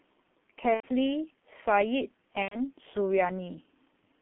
Kefli Said and Suriani